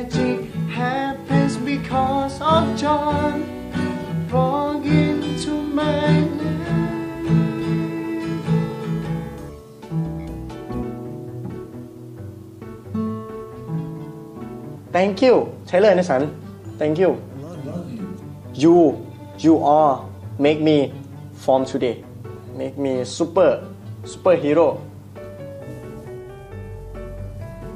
thank you ใช้เลยนะฉัน thank you you you are make me from today make me super superhero